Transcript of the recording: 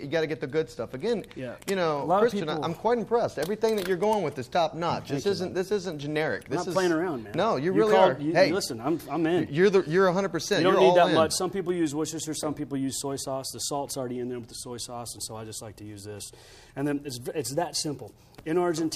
got to get the good stuff. Again, yeah. you know, Christian, I'm quite impressed. Everything that you're going with is top notch. this isn't man. this isn't generic. I'm this not is, playing around, man. No, you, you really called, are. You, hey, listen, I'm I'm in. You're the you're 100. percent You don't you're need that in. much. Some people use Worcestershire. Some people use soy sauce. The salt's already in there with the soy sauce, and so I just like to use this. And then it's it's that simple. In Argentina,